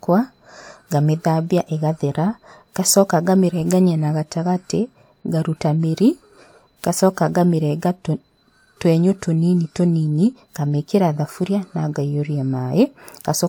ngamĩthambia ĩgathera, nagacoka ngamĩrengania na gatagatĩ, ngaruta mĩri, ngacoka ngamĩrengania twenyũ tũnini tũnini ngamĩkĩra thaburia na ngaiyuria maĩ, ngacoka